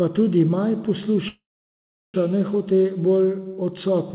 Pa tudi Maj posluša nehote, bolj odsotno